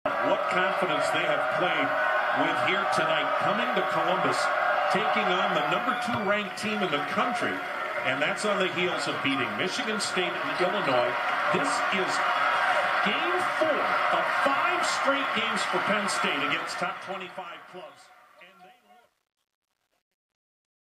what confidence they have played with here tonight, coming to Columbus, taking on the number two ranked team in the country, and that's on the heels of beating Michigan State and Illinois. This is game four of five straight games for Penn State against top 25 clubs, and they look like a club that knows